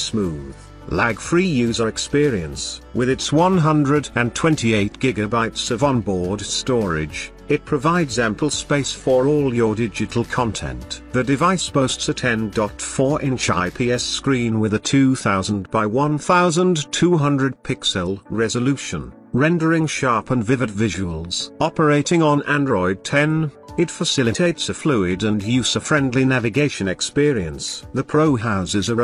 smooth, lag-free user experience. With its 128GB of onboard storage, it provides ample space for all your digital content. The device boasts a 10.4-inch IPS screen with a 2000 by 1200 pixel resolution, rendering sharp and vivid visuals. Operating on Android 10, it facilitates a fluid and user-friendly navigation experience. The Pro houses a